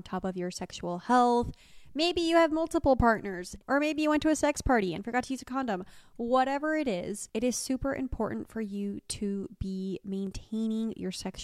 top of your sexual health, maybe you have multiple partners, or maybe you went to a sex party and forgot to use a condom, whatever it is, it is super important for you to be maintaining your sexual